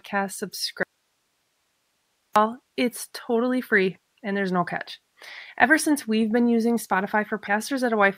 podcast subscriptions. all, it's totally free and there's no catch. Ever since we've been using Spotify for podcasters at A Wife